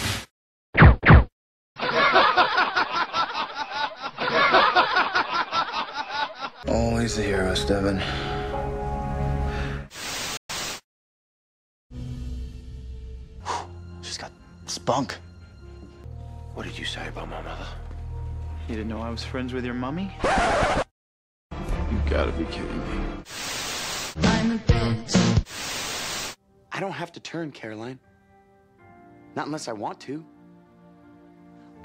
Always the hero, Stefan. She's got spunk. What did you say about my mother? You didn't know I was friends with your mummy? You gotta be kidding me. I'm a bitch. I don't have to turn, Caroline. Not unless I want to.